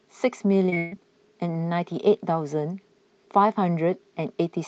six million and ninety eight thousand five hundred and eighty